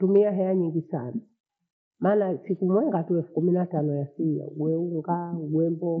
yakumia heni nivitano. Maana siku monga tuu elfu kumi na tano hosio ndio hivo kaa viombo,